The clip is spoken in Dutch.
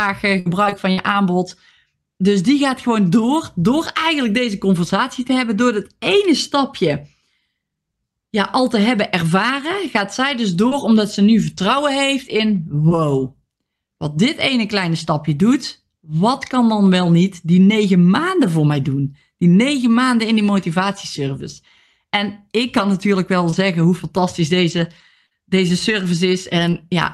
graag eh, gebruik van je aanbod. Dus die gaat gewoon door. Door eigenlijk deze conversatie te hebben. Door dat ene stapje ja, al te hebben ervaren. Gaat zij dus door omdat ze nu vertrouwen heeft in wow wat dit ene kleine stapje doet, wat kan dan wel niet die negen maanden voor mij doen? Die negen maanden in die motivatieservice. En ik kan natuurlijk wel zeggen hoe fantastisch deze, deze service is. En ja,